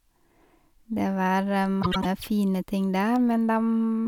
Det var mange fine ting der, men dem...